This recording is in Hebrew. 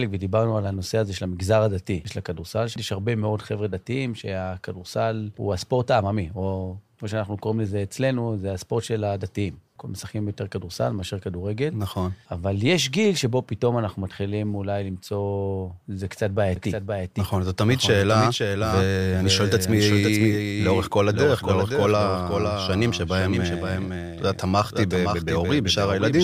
ודיברנו על הנושא הזה של המגזר הדתי, של הכדורסל, יש הרבה מאוד חבר'ה דתיים שהכדורסל הוא הספורט העממי, או כמו שאנחנו קוראים לזה אצלנו, זה הספורט של הדתיים. משחקים יותר כדורסל מאשר כדורגל. נכון. אבל יש גיל שבו פתאום אנחנו מתחילים אולי למצוא, זה קצת בעייתי. נכון, זו תמיד שאלה ואני שואל את עצמי לאורך כל הדרך, לאורך כל השנים שבהם, אה, אתה יודע, תמכתי בהורי, בשאר הילדים,